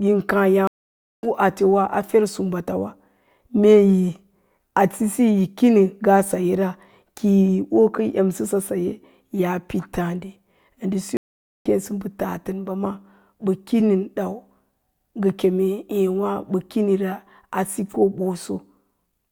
yin káá yaa u atewa a fer simbatawa, mee atesisi yi kinin ngaa sasera kəi ookə emsəsa saye yaa pid tááɗi. Ndə siso kéésə mbə tadən ba ma, mba, kinin ɗau, ngə keme ééw mbə kinira a sikoo ɓoso.